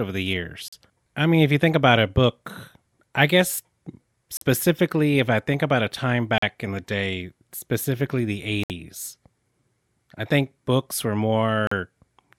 over the years. I mean, if you think about a book, I guess specifically, if I think about a time back in the day, specifically the 80s, I think books were more,